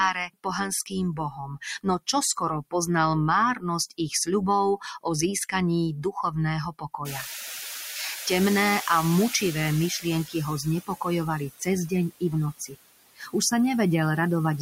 pohanským bohom, no čoskoro poznal márnosť ich sľubov o získaní duchovného pokoja. Temné a mučivé myšlienky ho znepokojovali cez deň i v noci. Už sa nevedel radovať